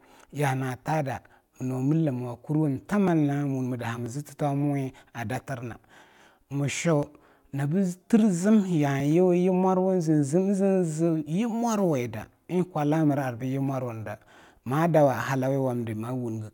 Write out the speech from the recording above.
yaa naa taada mi muwa millemu kurwun tamalna muwung mii zii thitomiwe a datirna mii shwa nabi tir zimheai ya yung yumorwun zean zii zii zean yumwar wida eing kwala a mir aa arbuh yumorwunida maa daawa halau yawamnida ma wungi